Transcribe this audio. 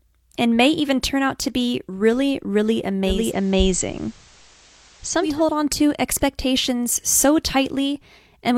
and may even turn out to be really, really amazing. Sometimes we hold on to expectations so tightly and